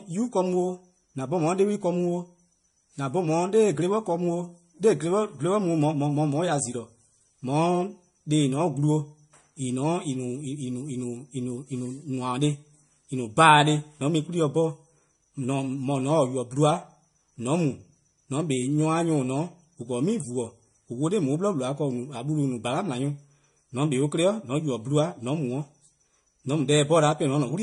yubu' ken mu 'o-', :an 'bhorn :on 'ye 'de dihbih ken mu 'o-', :an 'bhorn :on 'ye 'nor gle 'bli ken mu 'o-', :on 'ye 'nor gle 'bli mu :on 'ye-dih :zili:, :on 'ye deh+ :en :ne-a 'de glu, :en :ne-a 'de :en no-a 'wan-deh+, :en no-a pa-deh+, :mor :an mu-eh 'kwla+-dih 'bhorn, :mor :or :ne-a 'o :or yubo-a :dle-a, :mor :on mu :on 'kpa o nyor+-a nyor+ :on :korn-a 'mii vuor-a' :on 'wluh 'nor on 'bli :bluhba ken :on no-a :bhala' :mla-nyor+, :mor :on 'kpa 'o on 'klei' :on yubo: :dle-a, :mor :on mu 'de, :mor :on mu deh-dih 'bhorn 'da 'de :on 'ye 'de :an-a'a: